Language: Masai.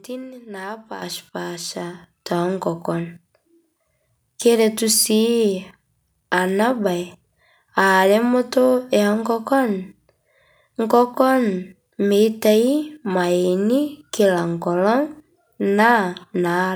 napashpaasha te nkokon keretuu sii ana bai aa remotoo enkokon, nkokon meitai mayeeni kila nkolong' naa naraa